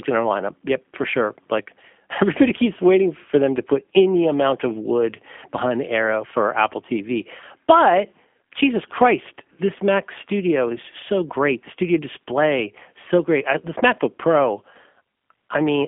in our lineup yep for sure like everybody keeps waiting for them to put any amount of wood behind the arrow for apple tv but jesus christ this mac studio is so great the studio display so great I, this macbook pro i mean